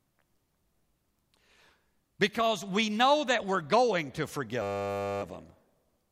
Because we know that we're going to forgive them,